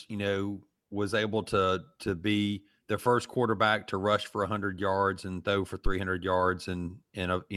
you know, was able to to be the first quarterback to rush for 100 yards and throw for 300 yards and and a, uh, you